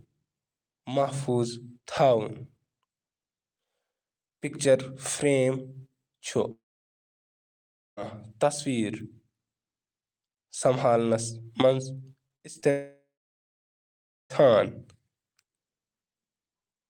محفوظ کرْنئ